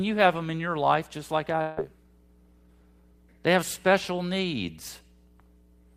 you have them in your life just like I do. They have special needs,